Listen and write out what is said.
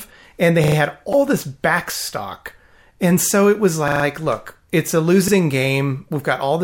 and they had all this backstock. And so it was like, look, it's a losing game. We've got all